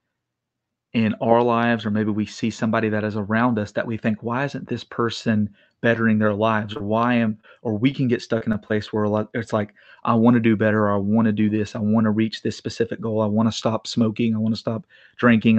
in our lives, or maybe we see somebody that is around us that we think, why isn't this person bettering their lives? Or why am, or we can get stuck in a place where it's like, I want to do better. I want to do this. I want to reach this specific goal. I want to stop smoking. I want to stop drinking.